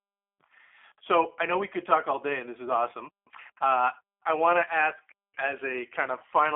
So I know we could talk all day, and this is awesome. Uh, I want to ask as a kind of final